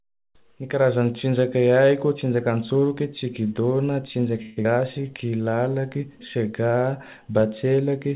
Ny karazagne tsinjake haiko: tsinjake antsoroky, tsikidona, tsinjake gasy, kilalake, sega, batrelake,